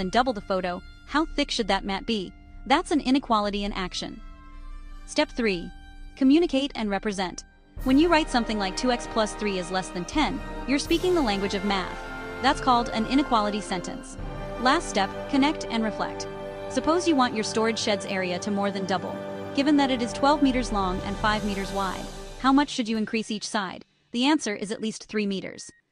than double the photo, how thick should that mat be? That's an inequality in action. Step 3. Communicate and represent. When you write something like 2x plus 3 is less than 10, you're speaking the language of math. That's called an inequality sentence. Last step, connect and reflect. Suppose you want your storage shed's area to more than double. Given that it is 12 meters long and 5 meters wide, how much should you increase each side? The answer is at least 3 meters.